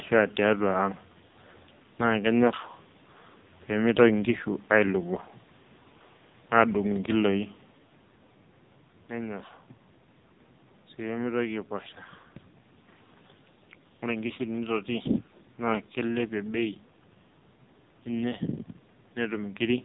tiatua ang, naa kenyor pee meitoki nkishu ailung'o aadung' inkiloi. nenyor sii pee meitoki aiposha. ore nkishu tenitoti naa kilepie bei, eney netum nkiri